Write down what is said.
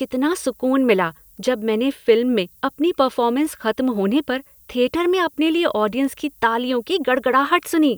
कितना सुकून मिला जब मैंने फ़िल्म में अपनी परफ़ॉर्मेंस खत्म होने पर थियेटर में अपने लिए ऑडियंस की तालियों की गड़गड़ाहट सुनी।